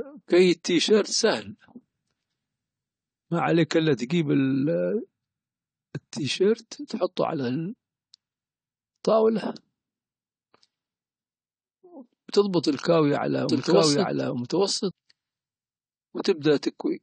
كي التيشيرت سهل. ما عليك الا تجيب التيشيرت، وتحطه على الطاولة، وتضبط الكاوية على متوسط، وتبدأ تكوي،